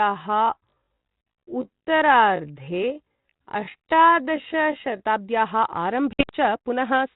उत्तरार्धे, अष्टादश शताब्द्याः आरम्भे च पुनः